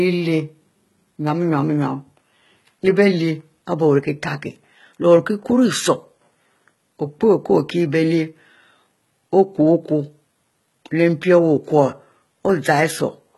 oleleh innu-nue bielyieh abie orie kikieh, leh orie kuro ishu opie ko kie bielyieh okuko leh biempi ari bie okuko, ozam ishu